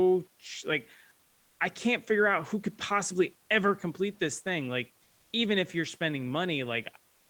like I can't figure out who could possibly ever complete this thing. Like even if you're spending money, like